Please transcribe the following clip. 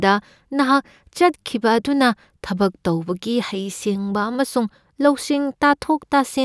ꯅꯍꯥꯛ ꯆꯠꯈꯤꯕ ꯑꯗꯨꯅ ꯊꯕꯛ ꯇꯧꯕꯒꯤ ꯍꯩꯁꯤꯡꯕ ꯑꯃꯁꯨꯡ ꯂꯧꯁꯤꯡ ꯇꯥꯊꯣꯛ ꯇꯥꯁꯤꯟ